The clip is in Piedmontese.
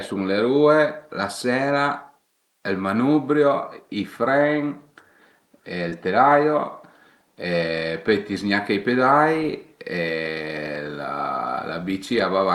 sun le rue, la sèla, ël manubrio, i frèn, ël telaio, pöi t'i z-gnache i pedai e la bici a va